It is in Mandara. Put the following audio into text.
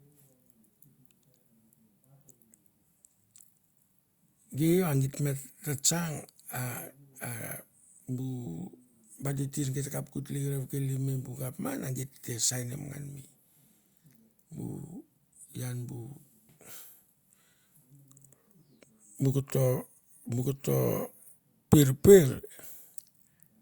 gi va geit me tsa tsang a a bu ba titir geit kap ko tlekere vekeli me bu gapman a geit te signim ngan mi bu ian bu bu koto bu koto pirpir